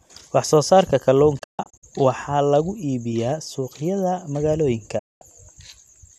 Wax soo saarka kalluunka waxa lagu iibiyaa suuqyada magaalooyinka.